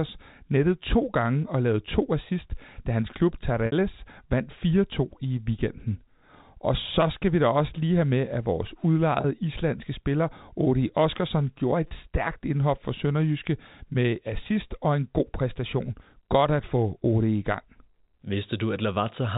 nettede to gange og lavede to assist, da hans klub Tarelles vandt 4-2 i weekenden. Og så skal vi da også lige have med, at vores udlejede islandske spiller Odi Oskarsson gjorde et stærkt indhop for Sønderjyske med assist og en god præstation. Godt at få Odi i gang. Vidste du, at Lavazza har